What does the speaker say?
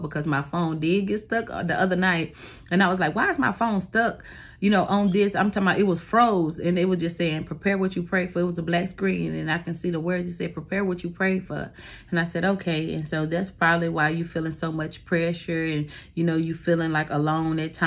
because my phone did get stuck the other night and i was like why is my phone stuck you know, on this, I'm talking about it was froze and it was just saying, prepare what you pray for. It was a black screen and I can see the words. It said, prepare what you pray for. And I said, okay. And so that's probably why you are feeling so much pressure and, you know, you feeling like alone at